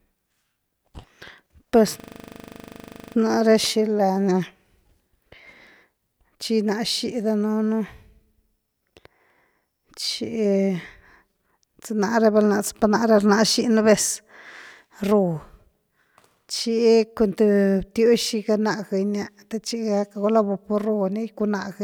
Ps nare shilani ni chi ginas zhi’i danunú chi shy nare val nare sipa nare rnas zhi’i nu vez ruú chi cun thy btiuzh gybana’ gnia, te chi gak gula vaporuni gycuna’a